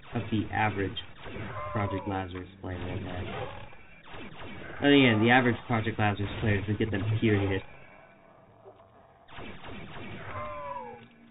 of the average Project Lazarus player right now. again, the average Project Lazarus player doesn't get them, period.